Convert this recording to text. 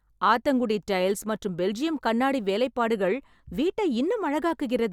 Athangudi tiles மற்றும் Belgium கண்ணாடி வேலைப்பாடுகள் வீட்டை இன்னும் அழகாக்குகிறது